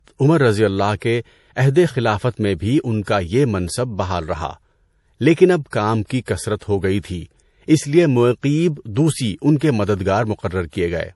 عمرؓ کے عہدِ خلافت میں بھی ان کا یہ منصب بحال رہا، لیکن اب کام کی کثرت ہو گئی تھی اس لیے مُعَیقِیب دُوسی ان کے مددگار مقرر کیے گئے۔